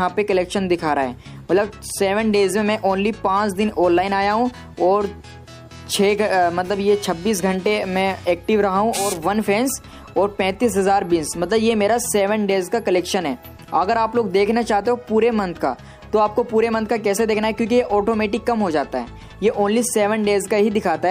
पे कलेक्शन दिखा रहा है मतलब सेवन डेज़ में मैं ओनली पाँच दिन ऑनलाइन आया हूँ और छः मतलब ये छब्बीस घंटे मैं एक्टिव रहा हूँ और वन फैंस और पैंतीस हज़ार बीन्स मतलब ये मेरा सेवन डेज़ का कलेक्शन है अगर आप लोग देखना चाहते हो पूरे मंथ का तो आपको पूरे मंथ का कैसे देखना है क्योंकि ये ऑटोमेटिक कम हो जाता है ये ओनली सेवन डेज़ का ही दिखाता